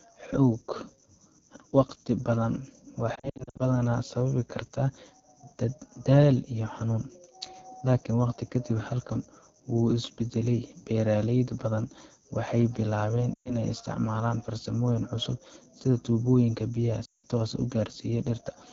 xoog badan, waqti badan, waxayna badanaa sababi kartaa daal iyo xanuun. Laakiin waqti kadib, habkan wuu is beddelay. Beeraley badan waxay bilaabeen iney isticmaalaan farsamooyin cusub sida tuubooyin biyaha toos ah u gaarsiiya dhirta,